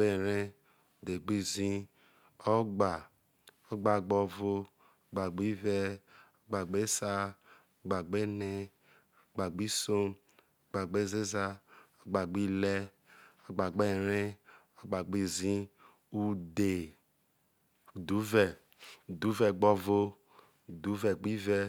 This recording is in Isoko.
ughegberee udhegbizii ogbba ogbugbovoi gbavivez gbogbesa gbagbene gbugbiso ogbagbezeza ogbagbibre. ogbagberee ogbagbizii ughe udhuve udhuvegbovo uduvegbive